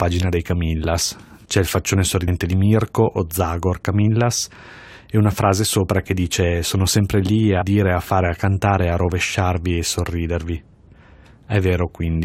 pagina dei Camillas. C'è il faccione sorridente di Mirko o Zagor Camillas e una frase sopra che dice sono sempre lì a dire, a fare, a cantare, a rovesciarvi e sorridervi. È vero quindi,